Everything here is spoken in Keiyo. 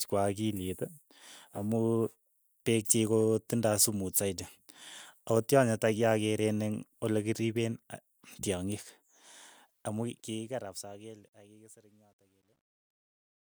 kwa akilit amu peek chii kotindoi sumu saiti, ako tyony nitok kyakeren eng' olekiripen tyong'ik, amku kikikeer kapsa akele akikisir ing' yotok kele